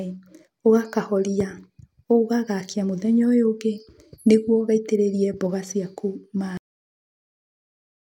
ũgakahoria ũgagakia mũthenya ũyũ ũngĩ, nĩguo gaitĩrĩrie mboga ciaku maĩ.